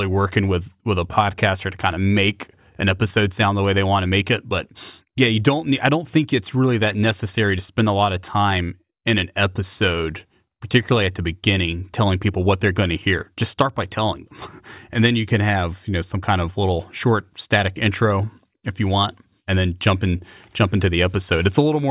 working with with a podcaster to kind of make an episode sound the way they want to make it. But yeah, you don't need, I don't think it's really that necessary to spend a lot of time in an episode particularly at the beginning, telling people what they're going to hear. Just start by telling them. and then you can have, you know, some kind of little short static intro if you want and then jump in jump into the episode. It's a little more